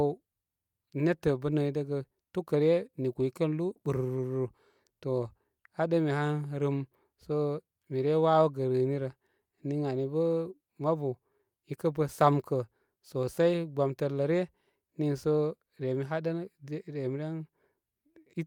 nétə bə noydagə túkə rə, nigu ikən lúú ɓúrúrú to haɗi han rɨm so mire wawo gə rɨnirə niŋ anibə mabu i kə bə samkə sosai gbamtər lə ryə niiso remi haɗənəgə ge remi ren